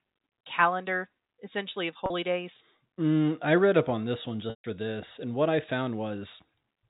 calendar, essentially of holy days? Mm, I read up on this one just for this, and what I found was,